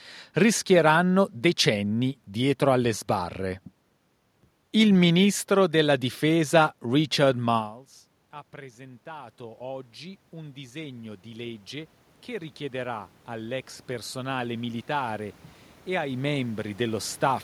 rischieranno decenni dietro alle sbarre. Il ministro della difesa Richard Miles ha presentato oggi un disegno di legge che richiederà all'ex personale militare e ai membri dello staff